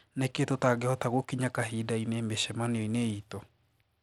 Niki tũtangihota gũkinya kahinda-ini micemanio-ini itũ?"